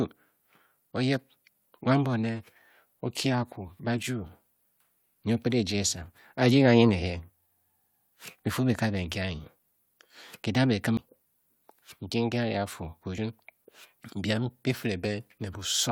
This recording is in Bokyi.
o-yip wan bone o-kye ba-juu. nyi o-kped e-jia enang. ba a rdyi kanyi ne ye e?byi fii bi kabe nki I anyi nki da me e-kum nki nki a ri a Fu kirun. Biem Biem byi-i-fire be ne busong